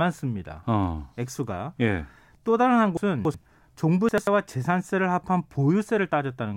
씁니다. 어. 액수가. 예. 또 다른 한 곳은 종부세와 재산세를 합한 보유세를 따졌다는